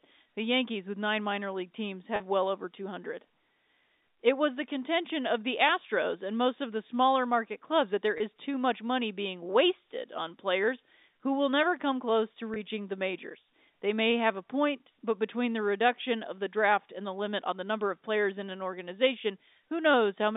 The Yankees, with nine minor league teams, have well over 200. It was the contention of the Astros and most of the smaller market clubs that there is too much money being wasted on players who will never come close to reaching the majors. They may have a point, but between the reduction of the draft and the limit on the number of players in an organization, who knows how